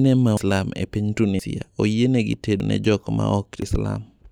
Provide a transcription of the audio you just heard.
ma waislam epiny Tunisia oyienegi tedo ne jok ma ok waislam.